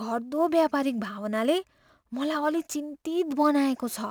घट्दो व्यापारिक भावनाले मलाई अलि चिन्तित बनाएको छ।